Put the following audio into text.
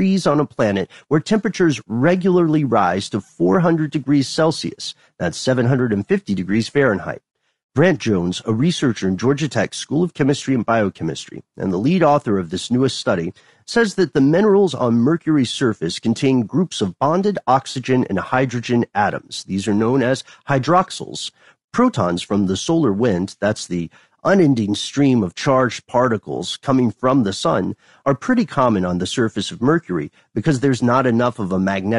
freeze on a planet where temperatures regularly rise to 400 degrees Celsius, that's 750 degrees Fahrenheit. Brant Jones, a researcher in Georgia Tech's School of Chemistry and Biochemistry, and the lead author of this newest study, says that the minerals on Mercury's surface contain groups of bonded oxygen and hydrogen atoms. These are known as hydroxyls. Protons from the solar wind, that's the unending stream of charged particles coming from the sun are pretty common on the surface of Mercury because there's not enough of a magnetic